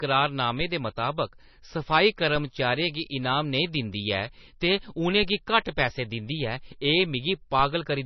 इकरारनामे दे मताबक सफाई कर्मचारियें गी इनाम नेईं दिंदी ऐ ते उʼनें गी घट्ट पैसे दिंदी ऐ, एह् मिगी पागल करी